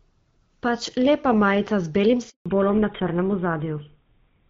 Pač lepa majica z belim simbolom na črnem ozadju.